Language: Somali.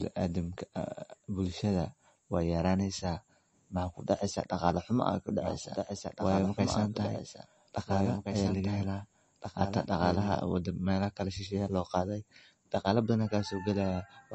bil aadamka aa bulshada wa yaraanaysa ma ku dhacaysa dhaqaale xuma ayo ku dhacaysa waayo ma ka aysan tahay dhaqaale ayaa laga helaa hata dhaqaalaha awooda meelo kale shisha loo qaaday dhaqaal badankaas uu gelaya